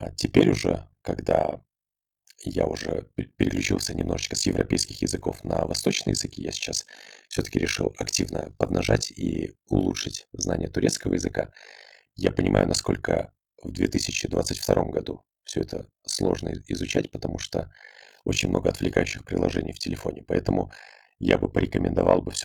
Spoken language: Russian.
А теперь уже, когда я уже переключился немножечко с европейских языков на восточные языки, я сейчас все-таки решил активно поднажать и улучшить знание турецкого языка, я понимаю, насколько в 2022 году все это сложно изучать, потому что очень много отвлекающих приложений в телефоне. Поэтому я бы порекомендовал бы